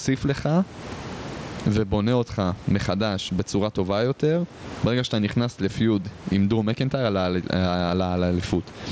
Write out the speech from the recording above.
לך ובונה אותך מחדש בצורה טובה יותר, ברגע שאתה נכנס לפיוד עם דרום מקנטייר על, האל... על האליפות.